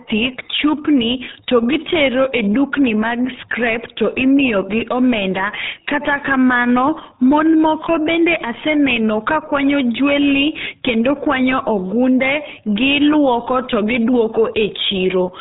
chupni, to gitero e dukni mag scrap to imiyogi omenda. Kata kamano, mon moko bende aseneno ka kwanyo jwendni, kendo kwanyo ogunde, giluoko to giduoko e chiro.